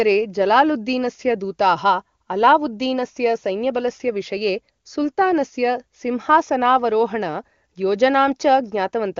जलालुद्दीनस्य दूताः अलावुद्दीनस्य सैन्यबलस्य विषये, सुल्तानस्य सिंहासनावरोहण योजनां च ज्ञातवन्तः।